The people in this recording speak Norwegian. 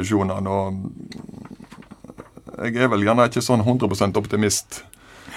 ambisjonene? og jeg er vel gjerne ikke sånn 100 optimist